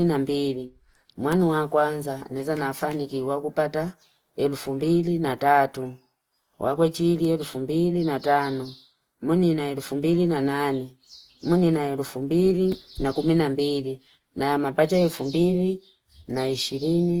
Mwanu wangu wanza neza nafaniki wakupata elufumbili na tatu. Wakujiri elufumbili na tanu. Muni na elufumbili na nani. Muni na elufumbili na kuminambili. Na yama bacha elufumbili na ishirini